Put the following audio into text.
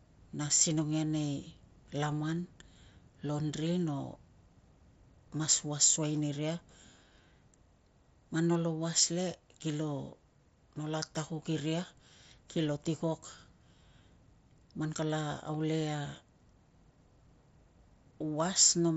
Na asinong ia nei laman. Londiri no mas was suai niria. Man nolo was le kilo nolo atakuk iria kilo tikok, man kala aulei a was, na